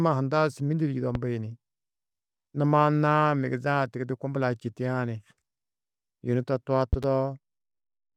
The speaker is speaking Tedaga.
numa hundã sîmidi di yudombi ni, numa annaa-ã migiza-ã tigirdu kumbula du čitiã ni, yunu to tuatudoo,